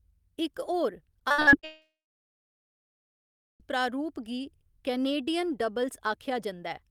इक्क होर, हालांके प्रारूप गी कैनेडियन डबल्स आखेआ जंदा ऐ।